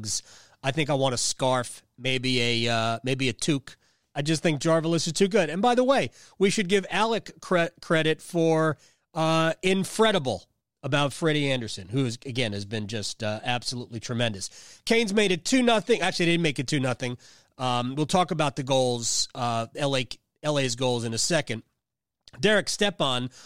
I think I want a scarf, maybe a uh, maybe a toque. I just think Jarvis is too good. And by the way, we should give Alec cre- credit for uh, incredible about Freddie Andersen, who is, again has been just uh, absolutely tremendous. Canes made it two nothing. Actually, they didn't make it two nothing. Um, we'll talk about the goals, uh, LA LA's goals in a second. Derek Stepan